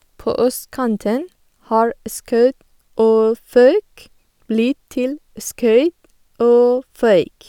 På østkanten har "skaut" og "fauk" blitt til "skøyt" og "føyk".